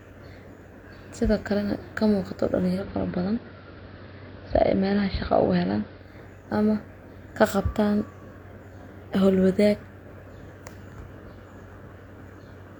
Sida kale ka muuqata dhul yara farab badan sa e meena shaqo u heleen ama ka qabtaan ahn holwadeeg.